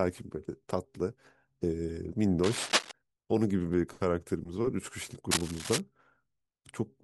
sakin böyle tatlı, e, minnoş. Onun gibi bir karakterimiz var. Üç kişilik grubumuzda. Çok